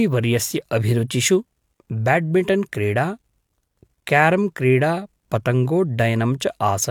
वर्यस्य अभिरुचिषु ब्याड्मिण्टन्क्रीडा, क्यारम्क्रीडा, पतङ्गोड्डयनं च आसन्।